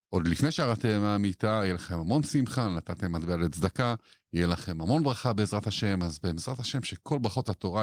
עוד לפני שירדתם מהמיטה, יהיה לכם המון שמחה, נתתם מטבע לצדקה, יהיה לכם המון ברכה בעזרת השם, אז בעזרת השם שכל ברכות התורה